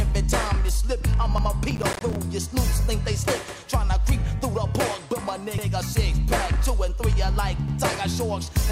every time you slip, I'm going a Peter Rule. You snoops think they slick, tryna creep through the park. But my nigga six pack, two and three are like tiger sharks.